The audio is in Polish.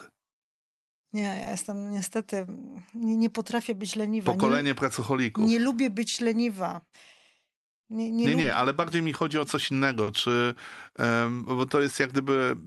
Nie, ja jestem niestety, nie, nie potrafię być leniwa. Pokolenie nie, pracocholików. Nie lubię być leniwa. Nie, nie, nie, nie, ale bardziej mi chodzi o coś innego, czy, um, bo to jest jak gdyby,